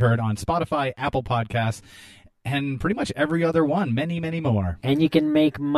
heard on Spotify, Apple Podcasts, and pretty much every other one, many, many more. And you can make